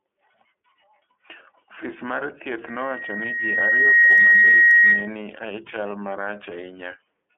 Ofis mar thieth nowacho ni ji ariyo kuom adek ne ni e chal marach ahinya.